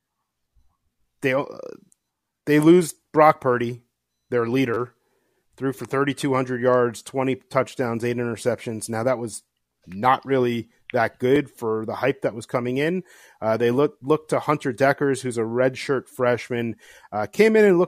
they they lose Brock Purdy, their leader, threw for 3,200 yards, 20 touchdowns, eight interceptions. Now that was not really that good for the hype that was coming in. Uh, they look look to Hunter Dekkers, who's a redshirt freshman, uh, came in and